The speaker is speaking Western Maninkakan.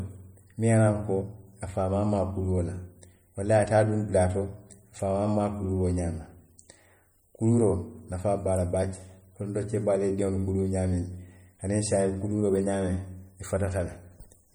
miŋ ye a loŋ ko, a faamaa maŋ a kuluu wo la, walla a ye taa duŋ dulaa to, a faamaa maŋ a kuluu wo ñaama, kuluo nafaa be a la baake, folonto keebaalu ye i diŋolu kuluu ñaamiŋ aniŋ saayiŋ kuluuroo be ñaamiŋ, i fatata le,